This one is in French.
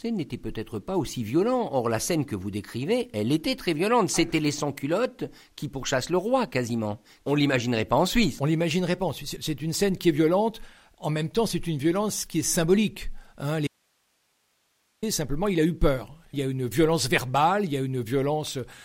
n'étaient peut-être pas aussi violents. Or, la scène que vous décrivez, elle était très violente. C'était les sans-culottes qui pourchassent le roi, quasiment. On l'imaginerait pas en Suisse. On l'imaginerait pas en Suisse. C'est une scène qui est violente. En même temps, c'est une violence qui est symbolique. Hein, les simplement il a eu peur. Il y a une violence verbale, il y a une violence